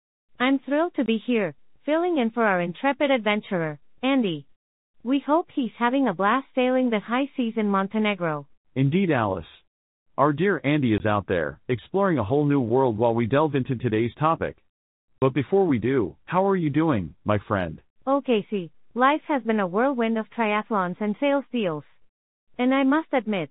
I'm thrilled to be here, filling in for our intrepid adventurer, Andy. We hope he's having a blast sailing the high seas in Montenegro. Indeed, Alice. Our dear Andy is out there, exploring a whole new world while we delve into today's topic, but before we do, how are you doing, my friend? Oh, Casey, life has been a whirlwind of triathlons and sales deals. And I must admit,